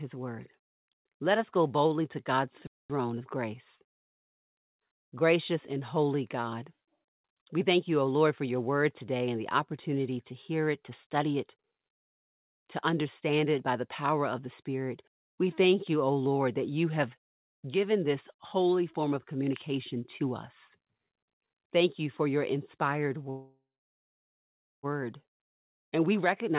his word. Let us go boldly to God's throne of grace. Gracious and holy God, we thank you, O Lord, for your word today and the opportunity to hear it, to study it, to understand it by the power of the Spirit. We thank you, O Lord, that you have given this holy form of communication to us. Thank you for your inspired word and we recognize